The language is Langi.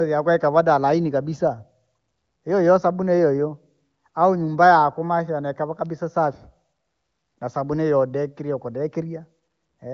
yakweta vada laini kabisa. Hiyohiyo sabuni hiyohiyo, au nyumba yako maisha nikava kabisa safi, sabuni yodekirya.